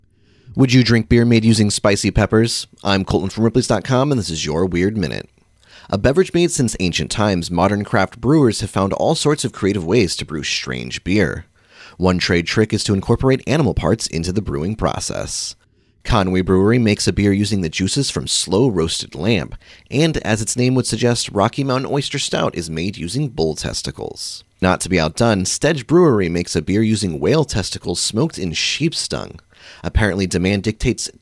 Would you drink beer made using spicy peppers? I'm Colton from Ripley's.com, and this is your Weird Minute. A beverage made since ancient times, modern craft brewers have found all sorts of creative ways to brew strange beer. One trade trick is to incorporate animal parts into the brewing process. Conway Brewery makes a beer using the juices from slow roasted lamb, and as its name would suggest, Rocky Mountain Oyster Stout is made using bull testicles. Not to be outdone, Stedge Brewery makes a beer using whale testicles smoked in sheep's dung. Apparently, demand dictates